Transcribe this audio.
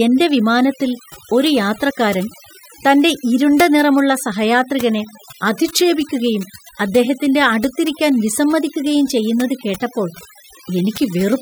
എന്‍റെ വിമാനത്തിൽ ഒരു യാത്രക്കാരൻ തന്‍റെ ഇരുണ്ട നിറമുള്ള സഹയാത്രികനെ അധിക്ഷേപിക്കുകയും അദ്ദേഹത്തിന്‍റെ അടുത്തിരിക്കാൻ വിസമ്മതിക്കുകയും ചെയ്യുന്നത് കേട്ടപ്പോൾ എനിക്ക് വെറുപ്പ്